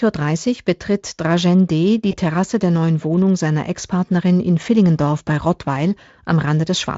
Uhr betritt Dragen D. die Terrasse der neuen Wohnung seiner Ex-Partnerin in Villingendorf bei Rottweil am Rande des